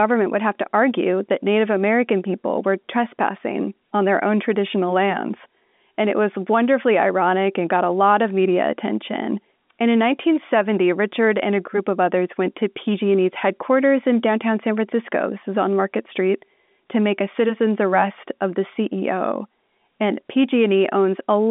government would have to argue that Native American people were trespassing on their own traditional lands. And it was wonderfully ironic and got a lot of media attention. And in 1970, Richard and a group of others went to PG&E's headquarters in downtown San Francisco. This is on Market Street to make a citizen's arrest of the CEO. And PG&E owns a